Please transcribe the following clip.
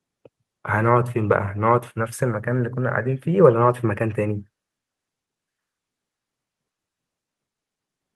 هنقعد فين بقى هنقعد في نفس المكان اللي كنا قاعدين فيه ولا نقعد في مكان تاني